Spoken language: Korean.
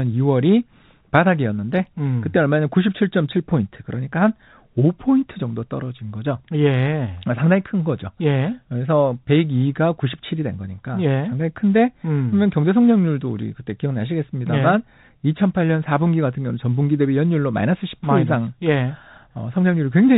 2월이 바닥이었는데 음. 그때 얼마냐 97.7포인트 그러니까 한 5포인트 정도 떨어진 거죠. 예. 아, 상당히 큰 거죠. 예. 그래서 102가 97이 된 거니까 예. 상당히 큰데 음. 그러면 경제 성장률도 우리 그때 기억나시겠습니다만 예. 2008년 4분기 같은 경우는 전분기 대비 연율로 마이너스 10% 마이너스. 이상 예. 어, 성장률이 굉장히